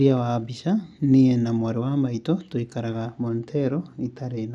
wa mbica:Nie na mwarĩ wa maitũ tuikaaraga Montreal nditarĩ